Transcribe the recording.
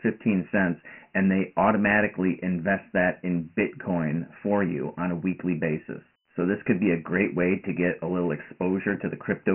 15 cents and they automatically invest that in Bitcoin for you on a weekly basis. So, this could be a great way to get a little exposure to the